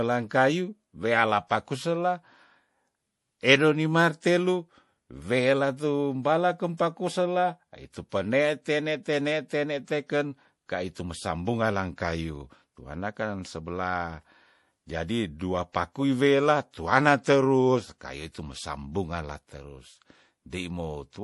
ngelang kayu wealah paku sela edoni martelu welatum balah kempa koselah itu pe nete nete nete nete ken kaitu mesam bungalang kayu tuanakan seblah jadi dua pakui welah tuana terus kayo tume sambungan la terus deimo